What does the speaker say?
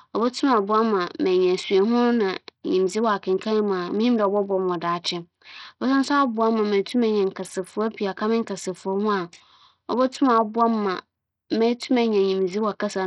ahwɛ dɛm sene yi ewie mbom bi a buukuu no dze, dɛm dͻnhwer ebien no munntum mmfa nnkenkan